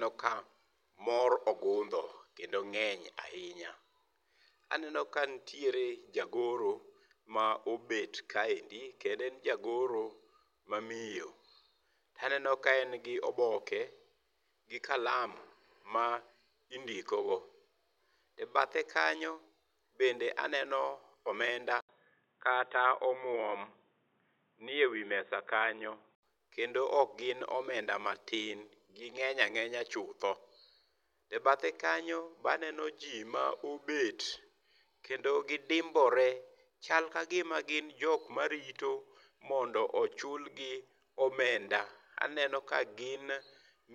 kamor ogundho kendo mor ahinya. Aneno ka ntiere jagoro ma obet kaendi kendo en jagoro ma miyo. Aneno ka en gi oboke gi kalam ma indikogo. Ebathe kanyo bende aneno omenda kata omwom ni ewi mesa kanyo kendo ok gin omenda matin gi ng'eny ang'enya chutho. Ebathe kanyo baneno jii ma obet kendo gidim ore kendo chal ka gima girito mondo ochul gi omenda .Aneno ka gin